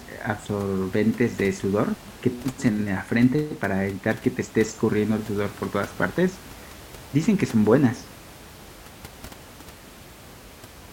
absorbentes de sudor que pones en la frente para evitar que te esté escurriendo el sudor por todas partes? Dicen que son buenas.